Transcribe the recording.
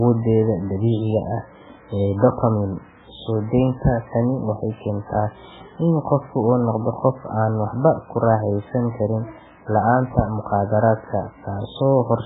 awooddeeda dabiiciga ah ee dopamine soo daynta. Tani waxay keentaa in qofku noqdo qof aan waxba ku raaxaysan karin la'aanta mukhaadaraadka, taasoo